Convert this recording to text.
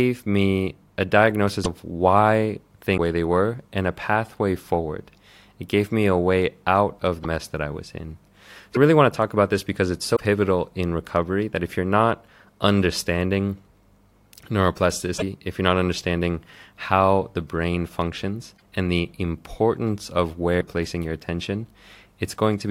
gave me a diagnosis of why things way they were and a pathway forward. It gave me a way out of mess that I was in. So really want to talk about this because it's so pivotal in recovery that if you're not understanding neuroplasticity, if you're not understanding how the brain functions and the importance of where placing your attention, it's going to